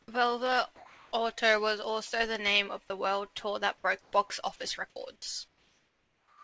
Vuela alto was also the name of the world tour that broke box-office records.